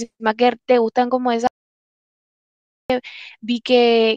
encima que te gustan como esas que vi que,